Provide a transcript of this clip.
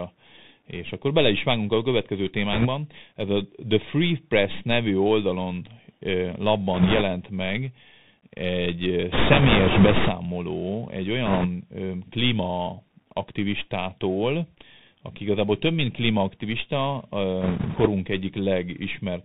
és akkor bele is vágunk a következő témánkban. Ez a The Free Press nevű oldalon labban jelent meg egy személyes beszámoló egy olyan klímaaktivistától, aki igazából több mint klímaaktivista, korunk egyik legismertebb